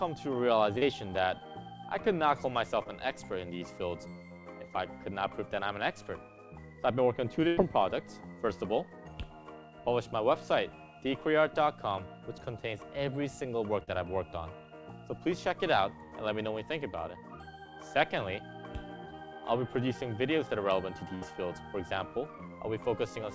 come to a realization that I could not call myself an expert in these fields if I could not prove that I'm an expert. So I've been working on two different products. First of all, published my website, dkoreaart.com, which contains every single work that I've worked on. So please check it out and let me know what you think about it. Secondly, are we producing videos that are relevant to these fields? For example, are we focusing on